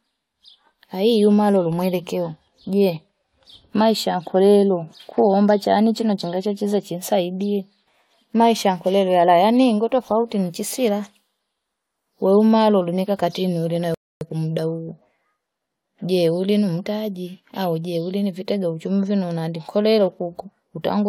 aiyoluluma mwelekeo je maisha nkoyelo kuomba chani chino cheni chezi chi nsaidie maisha nkolelo yala yaniingo tofauti nchisila we umalolo kitila wakati mda huo je ulinu mtaji au je ulinu vitega uchumi kunani kolelo huko huko